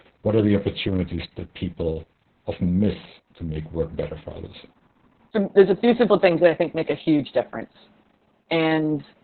What are the opportunities that people often miss to make work better for others? So there's a few simple things that I think make a huge difference. And